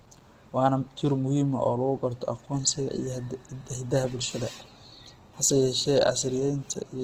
waana tiir muhiim ah oo lagu garto aqoonsiga iyo hiddaha bulshada. Hase yeeshee, casriyeynta iyo